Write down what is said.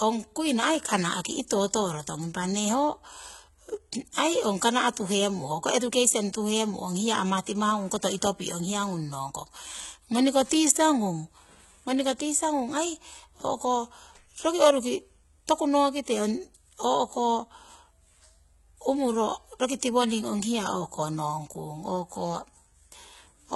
ong kuino aii kanah ki itoto ro túrong, impah ne aii ong kanah túhe ung ho a'mah timah no rung kong. Koni ko teacher kung aii toku roki u'muro hia túki nong kung.